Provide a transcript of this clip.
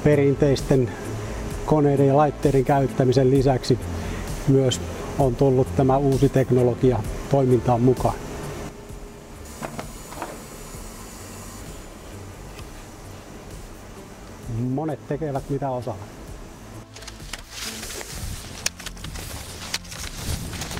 perinteisten koneiden ja laitteiden käyttämisen lisäksi myös on tullut tämä uusi teknologia toimintaan mukaan. monet tekevät mitä osaavat.